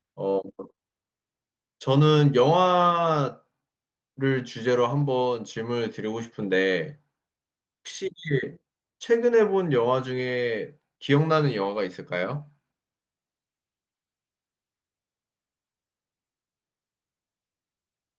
어, 저는 영화를 주제로 한번 질문을 드리고 싶은데, 혹시 최근에 본 영화 중에 기억나는 영화가 있을까요?